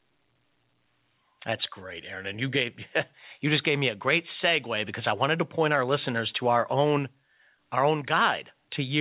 That's great, Erin. And you gave you just gave me a great segue because I wanted to point our listeners to our own our own guide to